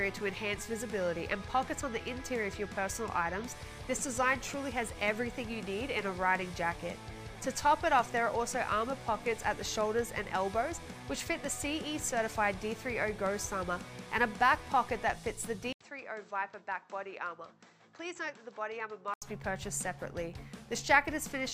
to enhance visibility and pockets on the interior for your personal items, this design truly has everything you need in a riding jacket. To top it off, there are also armour pockets at the shoulders and elbows, which fit the CE certified D3O Ghost Armour, and a back pocket that fits the D3O Viper back body armour. Please note that the body armour must be purchased separately. This jacket is finished